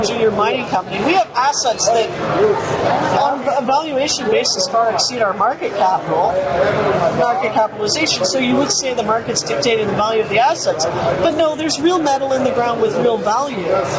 a junior mining company. We have assets that, on a valuation basis, far exceed our market capital market capitalization. So you would say the market's dictating the value of the assets. But no, there's real metal in the ground with real value.